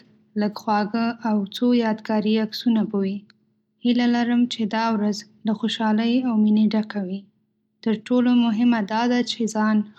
لږ خواږه، او یو څو یادګاري عکسونه به وي. هیله لرم چې دا ورځ له خوشحالۍ او مینې ډکه وي. تر ټولو مهمه دا ده چې ځان